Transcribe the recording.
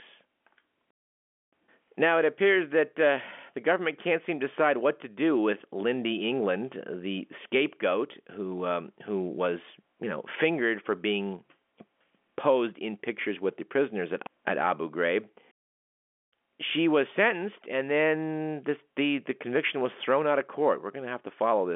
Now, it appears that uh, the government can't seem to decide what to do with Lynndie England, the scapegoat who, um, who was, you know, fingered for being posed in pictures with the prisoners at, at Abu Ghraib. She was sentenced, and then this, the, the conviction was thrown out of court. We're going to have to follow